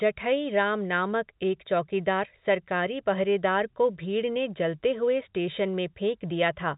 जठई राम नामक एक चौकीदार सरकारी पहरेदार को भीड़ ने जलते हुए स्टेशन में फेंक दिया था,